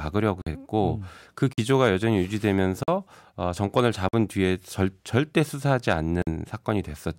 막으려고 했고 음. 그 기조가 여전히 유지되면서 어, 정권을 잡은 뒤에 절, 절대 수사하지 않는 사건이 됐었죠.